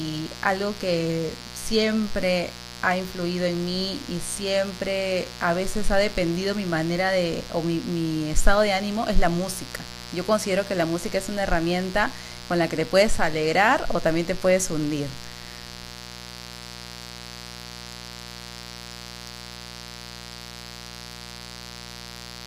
algo que siempre ha influido en mí y siempre a veces ha dependido mi manera de o mi, mi, estado de ánimo es la música. Yo considero que la música es una herramienta con la que te puedes alegrar o también te puedes hundir.